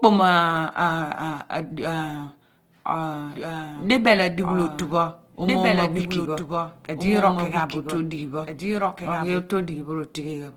okpom dibel adughul otu pho omoom awiki pho kui edi yoor ba bo otu odighi pho ogbar odighi pho re higheel gba bo